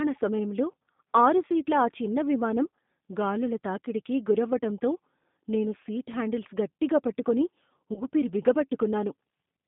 సమయంలో ఆరు సీట్ల ఆ చిన్న విమానం గాలుల తాకిడికి గురవ్వటంతో నేను సీట్ హ్యాండిల్స్ గట్టిగా పట్టుకుని ఊపిరి బిగపట్టుకున్నాను.